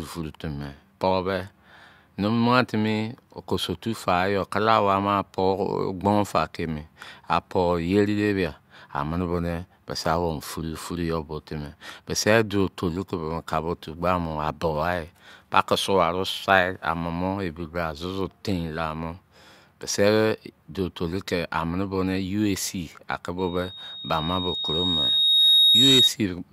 furu kimi pobe numughan timi oko sutu fa yo po gbonfa keme abo yere erea ame bo ne mise owo bo furu furu yo bo timi mise yo do tolo be kabo otu mo gba mo a bowa pa ke su aro sa amu mu ebi bra susu tim la mo mise tolo te amene one uav a ke bo be kuo me uac